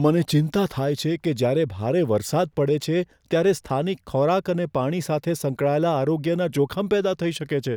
મને ચિંતા થાય છે કે જ્યારે ભારે વરસાદ પડે છે ત્યારે સ્થાનિક ખોરાક અને પાણી સાથે સંકળાયેલા આરોગ્યને જોખમ પેદા થઈ શકે છે.